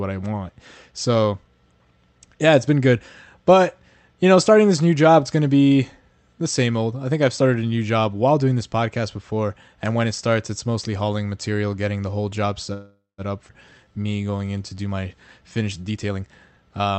what I want. So, yeah, it's been good, but you know, starting this new job, it's going to be the same old. I think I've started a new job while doing this podcast before, and when it starts, it's mostly hauling material, getting the whole job set up me going in to do my finished detailing. Um,